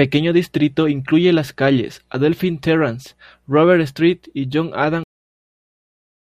pequeño distrito incluye las calles "Adelphi Terrace", "Robert Street" y "John Adam